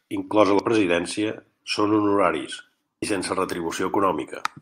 inclosa presidència, són honoraris i sense retribució econòmica.